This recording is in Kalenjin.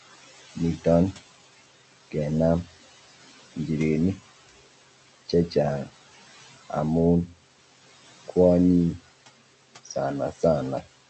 niton kenam inchirenik chechang amun kwonyik sanasana